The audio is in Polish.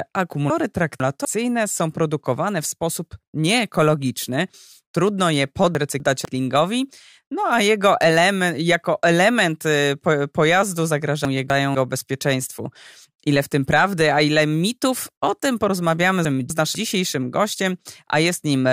akumulatory trakcyjne są produkowane w sposób nieekologiczny. Trudno je poddać recyklingowi, no a jego element, jako element y, pojazdu zagrażają jego bezpieczeństwu. Ile w tym prawdy, a ile mitów, o tym porozmawiamy z naszym dzisiejszym gościem, a jest nim